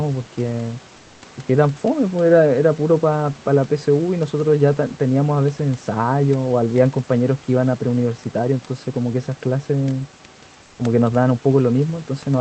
ramos porque, porque eran fome, pues era, era puro para la PSU y nosotros ya ta- teníamos a veces ensayo o habían compañeros que iban a preuniversitario, entonces como que esas clases como que nos daban un poco lo mismo, entonces nos